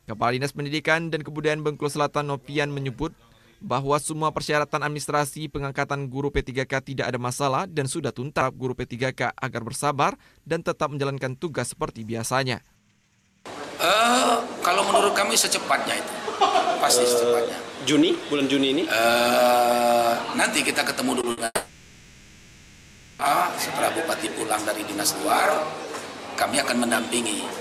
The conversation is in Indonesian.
Kepala Dinas Pendidikan dan Kebudayaan Bengkulu Selatan Novian menyebut bahwa semua persyaratan administrasi pengangkatan guru P3K tidak ada masalah dan sudah tuntas guru P3K agar bersabar dan tetap menjalankan tugas seperti biasanya. Uh, kalau menurut kami secepatnya itu, pasti uh, secepatnya. Juni, bulan Juni ini? Uh, nanti kita ketemu dulu dengan Allah setelah Bupati pulang dari dinas luar, kami akan mendampingi